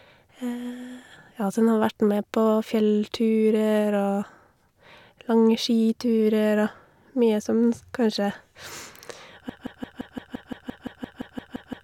Ja, den har vært med på fjellturer og lange skiturer og mye som s den kanskje var